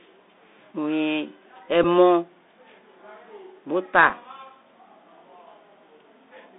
urun ẹmo mo ta